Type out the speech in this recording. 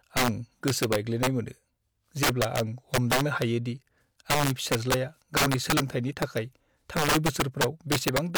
आं गोसो बायग्लिनाय मोनो, जेब्ला आं हमदांनो हायो दि आंनि फिसाज्लाया गावनि सोलोंथायनि थाखाय थांनाय बोसोरफ्राव बेसेबां